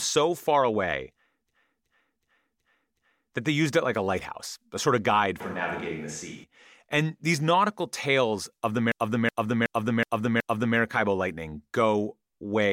so far away that they used it like a lighthouse, a sort of guide for navigating the sea. And these nautical tales of the Maracaibo lightning go way,